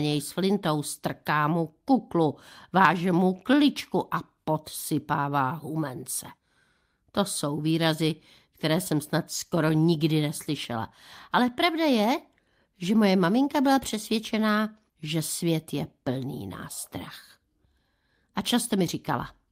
něj s flintou, strká mu kuklu, váže mu kličku a podsypává humence. To jsou výrazy, které jsem snad skoro nikdy neslyšela. Ale pravda je, že moje maminka byla přesvědčená, že svět je plný nástrah. A často mi říkala,